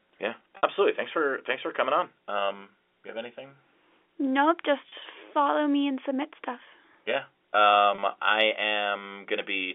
Yeah, absolutely. Thanks for thanks for coming on. Um, you have anything? Nope. Just follow me and submit stuff. Yeah. Um, I am gonna be